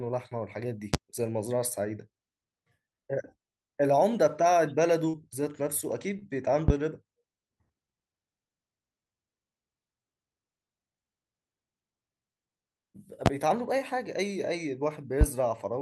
لحمه والحاجات دي زي المزرعه السعيده العمده بتاعت بلده ذات نفسه اكيد بيتعامل بالربا بيتعاملوا باي حاجه اي اي واحد بيزرع فراوله